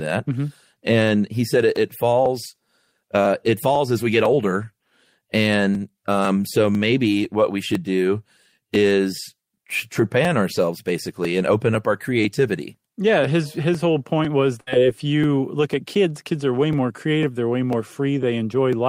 to that. Mm-hmm. And he said it, it falls. Uh, it falls as we get older and um, so maybe what we should do is trepan ourselves basically and open up our creativity. Yeah, his his whole point was that if you look at kids, kids are way more creative, they're way more free, they enjoy